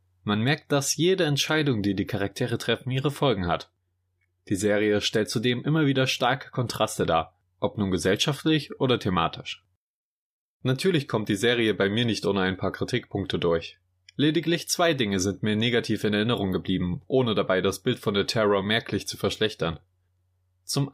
Man merkt, dass jede Entscheidung, die die Charaktere treffen, ihre Folgen hat. Die Serie stellt zudem immer wieder starke Kontraste dar, ob nun gesellschaftlich oder thematisch. Natürlich kommt die Serie bei mir nicht ohne ein paar Kritikpunkte durch. Lediglich zwei Dinge sind mir negativ in Erinnerung geblieben, ohne dabei das Bild von der Terror merklich zu verschlechtern. Zum